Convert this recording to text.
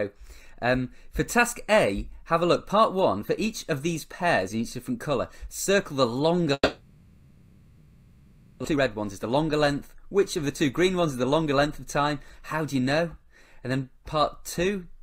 Um, for task A, have a look. Part one, for each of these pairs in each different colour, circle the longer two red ones is the longer length? Which of the two green ones is the longer length of time? How do you know? And then part two,